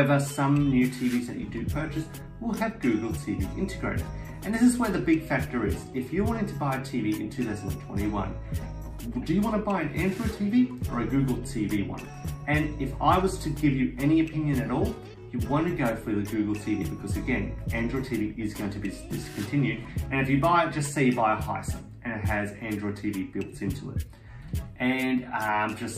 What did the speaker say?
some new TVs that you do purchase will have Google TV integrated. And this is where the big factor is. If you're wanting to buy a TV in 2021, do you want to buy an Android TV or a Google TV one? And if I was to give you any opinion at all, you want to go for the Google TV because again, Android TV is going to be discontinued. And if you buy it, just say you buy a Hisense and it has Android TV built into it. And um, just